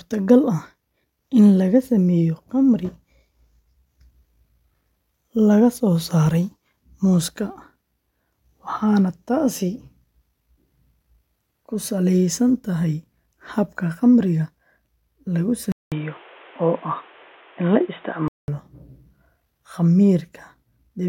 suurtagal ah in laga sameeyo khamri laga soosaaray muuska, waxaana taasi ku saleysan tahay habka khamriga lagu sameeyo oo ah in la isticmaalo khamiirka